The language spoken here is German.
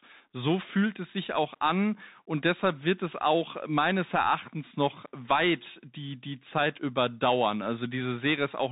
So fühlt es sich auch an und deshalb wird es auch meines Erachtens noch weit die, die Zeit überdauern. Also diese Serie ist auch